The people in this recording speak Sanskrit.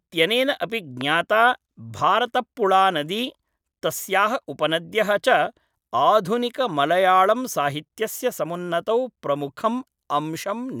इत्यनेन अपि ज्ञाता भारतप्पुळानदी, तस्याः उपनद्यः च आधुनिकमळयाळंसाहित्यस्य समुन्नतौ प्रमुखम् अंशं